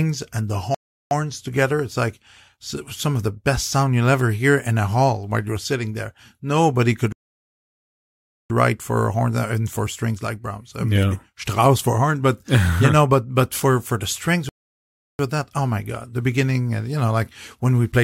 and the horns together. It's like some of the best sound you'll ever hear in a hall while you're sitting there. Nobody could write for horns and for strings like Brahms. I mean, yeah. Strauss for horn, but you know, but but for for the strings with that, oh my god, the beginning, you know, like when we played